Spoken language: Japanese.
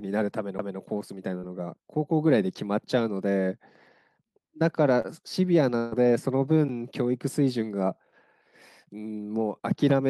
になるためのコースみたいなのが高校ぐらいで決まっちゃうので、だからシビアなので、その分教育水準が、うん、もう諦め